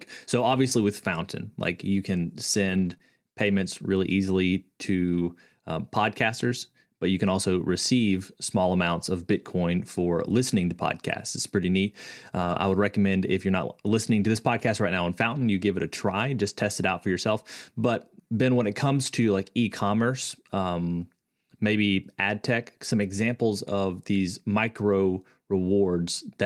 so. Obviously, with Fountain, like you can send payments really easily to um, podcasters but you can also receive small amounts of Bitcoin for listening to podcasts. It's pretty neat. Uh, I would recommend if you're not listening to this podcast right now on Fountain, you give it a try, just test it out for yourself. But Ben, when it comes to like e-commerce, um, maybe ad tech, some examples of these micro rewards